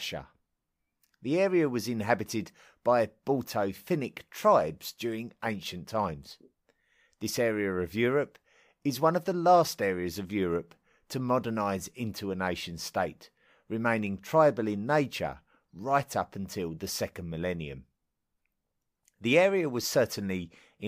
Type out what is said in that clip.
The area was inhabited by Balto Finnic tribes during ancient times. This area of Europe is one of the last areas of Europe to modernize into a nation state remaining tribal in nature right up until the second millennium. The area was certainly